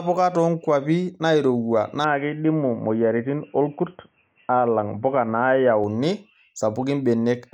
puka too nkuapi nairowua naa keidimu moyiaritin olkurt alang' mpuka naayauoni sapuki mbenek